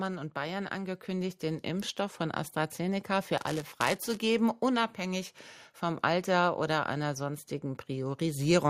und Bayern angekündigt, den Impfstoff von AstraZeneca für alle freizugeben, unabhängig vom Alter oder einer sonstigen Priorisierung.